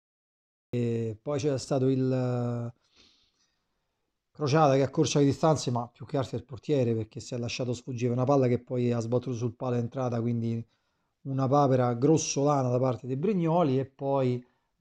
E poi c'era stato il eh, Crociata che accorcia le distanze, ma più che altro il portiere perché si è lasciato sfuggire una palla che poi ha sbattuto sul palo è entrata, quindi una papera grossolana da parte dei Brignoli e poi